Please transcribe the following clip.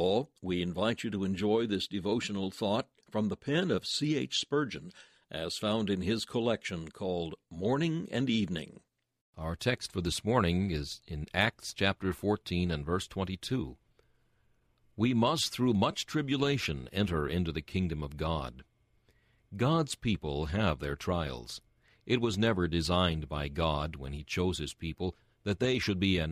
all, we invite you to enjoy this devotional thought from the pen of C.H. Spurgeon, as found in his collection called Morning and Evening. Our text for this morning is in Acts chapter 14 and verse 22. We must through much tribulation enter into the kingdom of God. God's people have their trials. It was never designed by God when He chose His people that they should be an